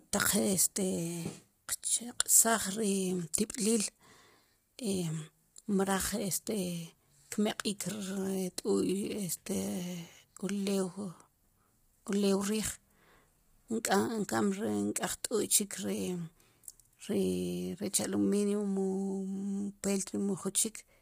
Taq este qchaq'saj ri tib'lil e mrej kmeq'ik ri t'u'y este ulew ulew riij enkam ri nk'ej t'u'y chik ri ri rech aluminio mu peltre mu juchik